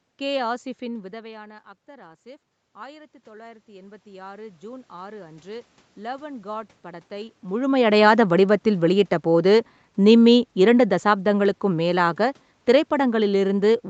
கே.அசிஃபின் விதவையான அக்தர் ஆசிஃப் ஆயிரத்து தொள்ளாயிரத்து எண்பத்தி ஆறு ஜூன் ஆறு அன்று லவ் அண்ட் காட் படத்தை முழுமையடையாத வடிவத்தில் வெளியிட்டபோது நிம்மி இரண்டு தசாப்தங்களுக்கும் மேலாக திரைப்படங்களிலிருந்து